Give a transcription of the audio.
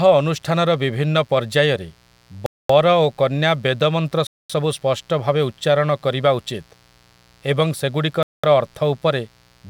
ଅନୁଷ୍ଠାନର ବିଭିନ୍ନ ପର୍ଯ୍ୟାୟରେ ବର ଓ କନ୍ୟା ବେଦ ମନ୍ତ୍ର ସବୁ ସ୍ପଷ୍ଟ ଭାବେ ଉଚ୍ଚାରଣ କରିବା ଉଚିତ ଏବଂ ସେଗୁଡ଼ିକର ଅର୍ଥ ଉପରେ